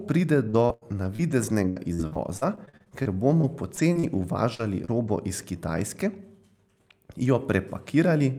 pride do navideznega izvoza, ker bomo poceni uvažali robo iz Kitajske, jo prepakirali